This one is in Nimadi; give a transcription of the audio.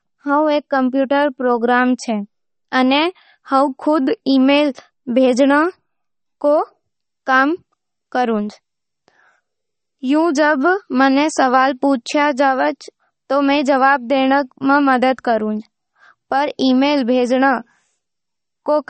मैं एक कम्प्यूटरी प्रोग्राम हूँ, अने मैं खुद ईमेल भेजण रो काज नईं करूं। थूं जब मने सवाल पूछो, तो मैं जवाब देण में मदद करूं, पर ईमेल भेजण रो